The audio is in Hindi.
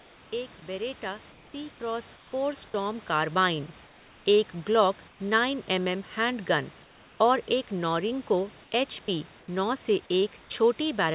एक Beretta C cross four storm carbine, एक Glock nine M M handgun और एक नॉरिंको एच पी नौ से एक छोटी